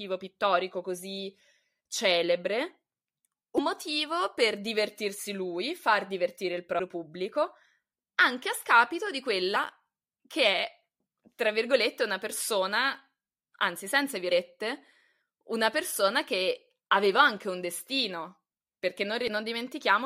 motivo pittorico così celebre, un motivo per divertirsi lui, far divertire il proprio pubblico, anche a scapito di quella che è tra virgolette, una persona, anzi senza virgolette, una persona che aveva anche un destino, perché non, non dimentichiamo